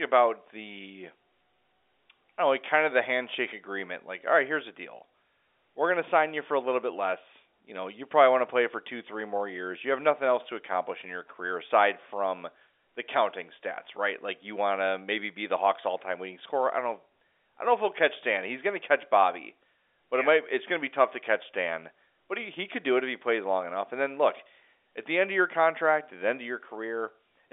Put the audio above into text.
about the, oh, like kind of the handshake agreement. Like, all right, here's the deal. We're going to sign you for a little bit less you know, you probably want to play for two, three more years. You have nothing else to accomplish in your career aside from the counting stats, right? Like you want to maybe be the Hawks all-time leading scorer. I don't, I don't know if he'll catch Stan. He's going to catch Bobby, but yeah. it might. It's going to be tough to catch Stan. But he, he could do it if he plays long enough. And then look, at the end of your contract, at the end of your career,